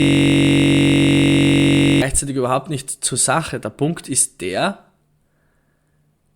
Die gleichzeitig überhaupt nichts zur Sache. Der Punkt ist der,